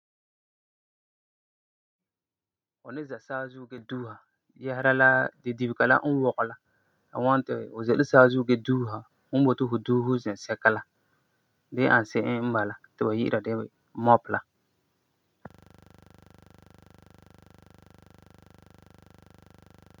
Di de la zugɔ se'ere ti fu ni zɛa saazuo gee duusera, yɛsera la di dibega la n wɔgɛ la ti la wɔna ti fu ze la saazuo gee duusera fum boti ti fu duuse zɛsɛka la. Di ani se'em n bala ti ba yi'ira di ti mob la.